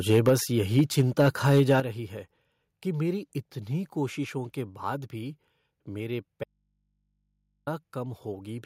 मुझे बस यही चिंता खाए जा रही है कि मेरी इतनी कोशिशों के बाद भी, मेरे कम होगी